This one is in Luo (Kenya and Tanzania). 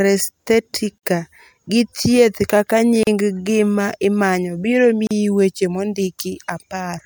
paresthetica gi thieth' kaka nying gima imanyo biro miyi weche mondiki apar